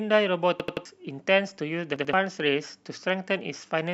Hyundai Robotics intends to use the funds raise to strengthen its finances